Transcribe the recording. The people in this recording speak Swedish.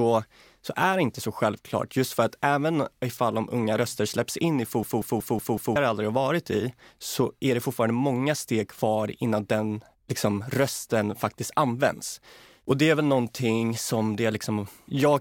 så är det inte så självklart. Just för att även ifall om unga röster släpps in i forum tidigare aldrig har varit i, så är det fortfarande många steg kvar innan den liksom, rösten faktiskt används. Och det är väl någonting som det liksom, jag